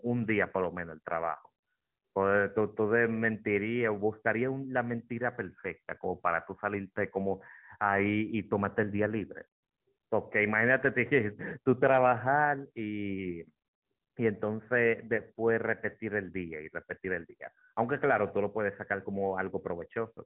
un día por lo menos el trabajo. O eh, tú, tú de- mentirías o buscarías un- la mentira perfecta como para tú salirte como ahí y tomarte el día libre. Porque imagínate, te dije, tú trabajar y y entonces después repetir el día y repetir el día. Aunque claro, tú lo puedes sacar como algo provechoso,